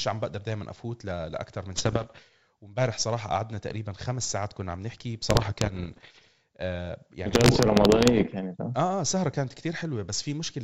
عم بقدر دائما افوت لاكثر من سبب وامبارح صراحه قعدنا تقريبا خمس ساعات كنا عم نحكي بصراحه كان آه، يعني جلسه رمضانيه كانت يعني، اه اه سهره كانت كتير حلوه بس في مشكله